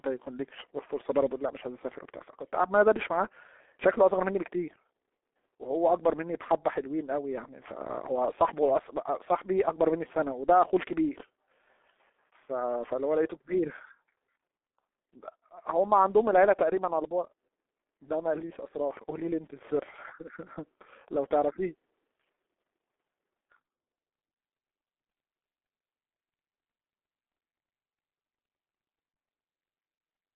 يكون ليك ش- فرصه بره بيقول لا مش عايز اسافر وبتاع فكنت قاعد ما ادردش معاه شكله اصغر مني بكتير وهو اكبر مني بحبه حلوين قوي يعني فهو صاحبه أص- صاحبي اكبر مني بسنه وده اخوه الكبير ف... فاللي هو لقيته كبير هم عندهم العيله تقريبا على بعد ده ما ليش اسرار قولي لي انت السر لو تعرفيه